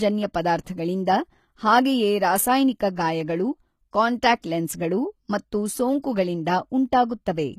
ಪದಾರ್ಥಗಳಿಂದ, ಹಾಗೆಯೇ ರಾಸಾಯನಿಕ ಗಾಯಗಳು, ಕಾಂಟ್ಯಾಕ್ಟ್ ಲೆನ್ಸ್‌ಗಳು ಮತ್ತು ಸೋಂಕುಗಳಿಂದ ಉಂಟಾಗುತ್ತವೆ.